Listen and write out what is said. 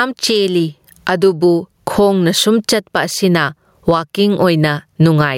ꯆꯦꯜꯂꯤ, ꯑꯗꯨꯕꯨ ꯈꯣꯡꯅ ꯁꯨꯝ ꯆꯠꯄ ꯑꯁꯤꯅ ꯋꯥꯀꯤꯡ ꯑꯣꯏꯅ ꯅꯨꯡꯉꯥꯏꯔꯦ꯫